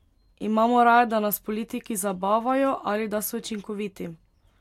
Imamo raje, da nas politiki zabavajo ali da so učinkoviti?